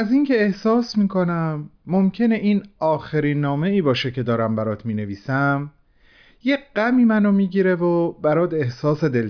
از اینکه احساس می کنم ممکنه این آخرین نامه ای باشه که دارم برات نویسم یه غمی منو میگیره و برات احساس